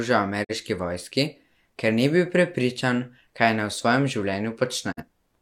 ameriški vojski, ker ni bil prepričan, kaj naj v svojem življenju počne.